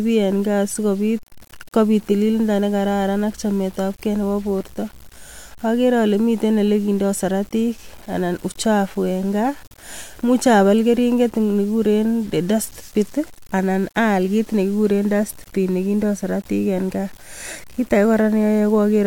eng gaa siko it tililindo ne kararan, ak chametakei nebo borto, agere ale miten ole kindoi siratik anan uchufu eng gaa, imuch apal keriget eng dust pit anan aal kit nekiguren waste pin nekindoi siratik en gaa. Kit age kora ko ager